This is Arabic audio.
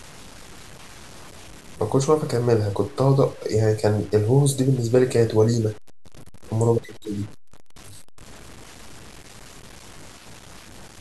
ما كنتش بعرف اكملها كنت اقعد أ- يعني كان الهوهوز دي بالنسبه لي كانت وليمه ام ربع جنيه دي